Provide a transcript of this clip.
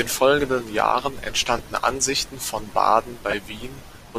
den folgenden Jahren entstanden Ansichten von Baden bei Wien